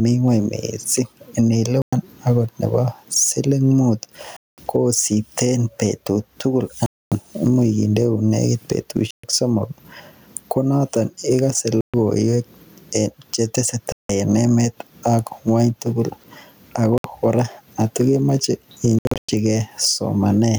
kweny miissing, inilipan akot nebo siling mut ii kosipten betut tugul imuch kindeun nekit betusiek somok, ko noton ikase logoiwek chetese tai en emet ak ngwong tugul ako kora kot kemoche inyorchike somanet